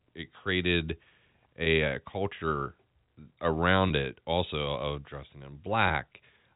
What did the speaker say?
it created a, a culture around it also of dressing in black.